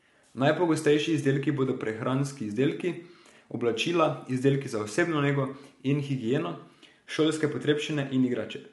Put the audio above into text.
Najpogostejši izdelki bodo prehranski izdelki, oblačila, izdelki za osebno nego in higieno, šolske potrebščine in igrače.